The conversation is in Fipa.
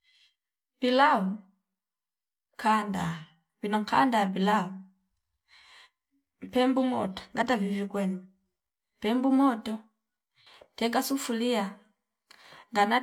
Pilau kaanda pino kaandaya pilau pembu mota ngata viviyu kwenu pembu moto tenga sufulia nga